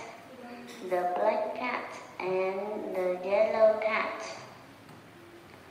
the black cat, and the yellow cat.